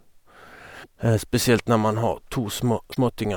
Spesielt når man har to små småttingar.